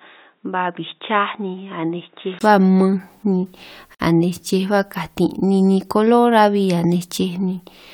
ba bij chaj ni ane chej ba mmanj ni, anej chej ba katin' ni ninin kolor abi anej chej ni